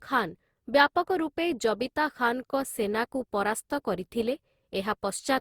ଖାନ୍‌ ବ୍ୟାପକ ରୂପେ ଜବିତା ଖାନ୍‌ଙ୍କ ସେନାକୁ ପରାସ୍ତ କରିଥିଲେ, ଏହା ପଶ୍ଚାତ